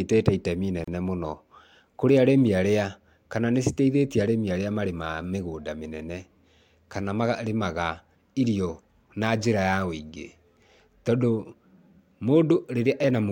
cinyitĩte itemi inene mũno kũrĩ arĩmi arĩa, kana nĩ citeithĩtia arĩmi arĩa marĩmaga mĩgũnda mĩnene, kana marĩmaga irio na njĩra ya ũingĩ. Tondũ mũndũ rĩrĩa ena